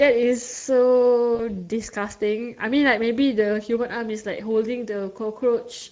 that is so disgusting I mean like maybe the human arm is like holding the cockroach